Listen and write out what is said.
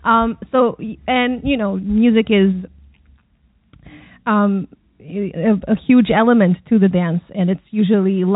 Right. Um, so and you know music is um, a, a, huge element to the dance, and it's usually